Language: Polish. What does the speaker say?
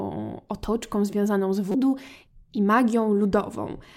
otoczką związaną z wódu i magią ludową